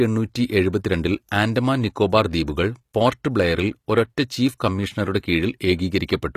എണ്ണൂറ്റി എഴുപത്തിരണ്ടിൽ ആൻഡമാൻ നിക്കോബാർ ദ്വീപുകൾ പോർട്ട് ബ്ലെയറിൽ ഒരൊറ്റ ചീഫ് കമ്മീഷണറുടെ കീഴിൽ ഏകീകരിക്കപ്പെട്ടു.